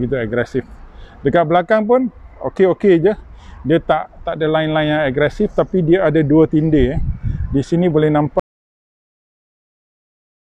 begitu agresif. Dekat belakang pun okey-okey je. Dia tak tak ada line-line yang agresif tapi dia ada dua tindih. Eh. Di sini boleh nampak